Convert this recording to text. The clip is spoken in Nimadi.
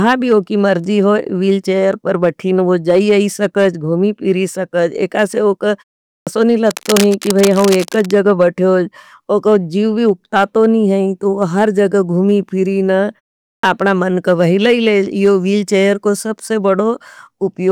भी उकी मरजी होई वील्चेर पर बठी न वो जाई आई सकज। घुमी फिरी सकज, एकासे उका असो नी लगतो हैं कि हम एक जग बठे होज, उका जीव भी उकतातो नी हैं। तो वह हर जगह घूमी फिरी ना ना अपने मन का बहिलायी लाई। यो व्हीलचेयर को उप्योग